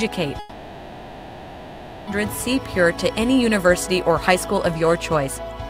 educate. 100 C-Pure to any university or high school of your choice,